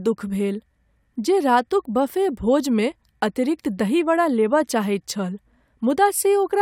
दुख भेल जे रातुक बफे भोजमे अतिरिक्त दही वड़ा लेबय चाहैत छल मुदा से ओकरा